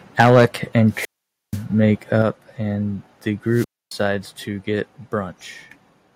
Alec and make up and the group decides to get brunch.